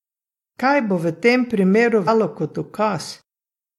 Kaj bo v tem primeru veljalo kot dokaz?